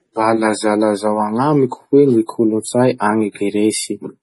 Mba lazalazao agnamiko hoe ny kolotsay agny Gresy?